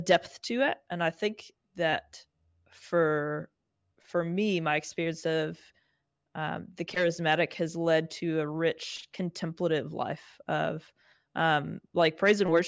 depth to it. And I think that for for me, my experience of um, the charismatic has led to a rich contemplative life of um, like praise and